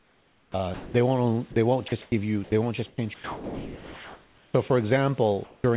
uh, they won't they won't just give you they won't just paint you a rosy picture. So, for example, during